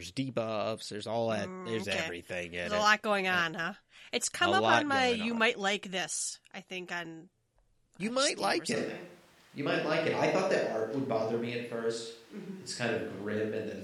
there's debuffs. There's all that. Mm, there's okay. everything. there's a it. lot going uh, on, uh, huh? It's come up on my. You on. might like this. I think on. You might like it. Something you might like it. I thought the art would bother me at 1st mm-hmm. It's kind of grim, and then